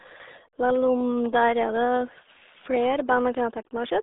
Lell om der er det flere band jeg kunne ha tenkt meg å